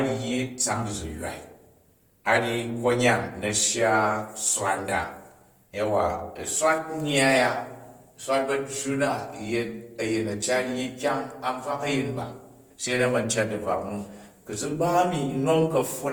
ryi tsang ji zi ywani, a̱ ryi konyan na shya tsswa nda. Yauwa, swat nnyya a, swat ba̱tyyi u yet a̱yin a cat ryi kyang a bvak a̱yim ba, se na̱ ma̱ cat di bvak nu. Ku̱ zi ba mi unom ka̱ptun